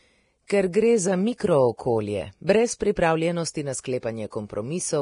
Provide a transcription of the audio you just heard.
Ker gre za mikrookolje, brez pripravljenosti na sklepanje kompromisov